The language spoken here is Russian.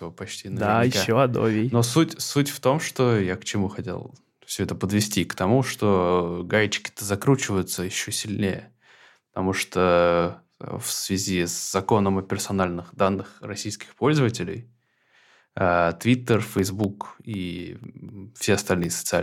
почти. Наверняка. Да, еще Adobe. Но суть, суть в том, что я к чему хотел все это подвести к тому, что гаечки-то закручиваются еще сильнее, потому что э, в связи с законом о персональных данных российских пользователей э, Twitter, Facebook и все остальные социальные